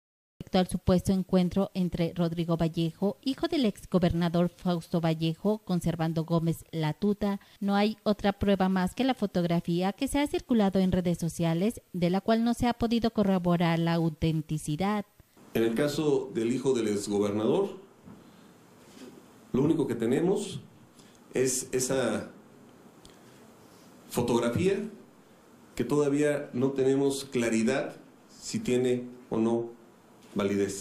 respecto al supuesto encuentro entre Rodrigo Vallejo, hijo del exgobernador Fausto Vallejo, conservando Gómez la tuta, no hay otra prueba más que la fotografía que se ha circulado en redes sociales, de la cual no se ha podido corroborar la autenticidad. En el caso del hijo del exgobernador, lo único que tenemos es esa fotografía que todavía no tenemos claridad si tiene o no validez.